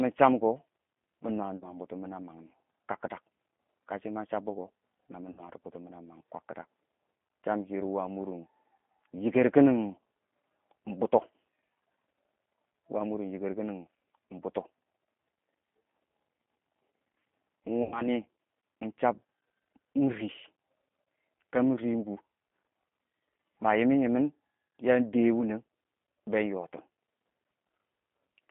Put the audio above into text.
shamkɔ mɪ nwaam bʊts mɪn a mangim kakkidaki kashɪ ma shabbɔ kɔ nami nwaadɔ bʊtɔ a mangim kwakkidaki shamshɪr, iɪng wa mʊrrʊn yikər kinin bʊtɔ ingwa ingshab ingrii kə mɪ riim kʊ mi yimim yimin yan də wunəng been yɔtin,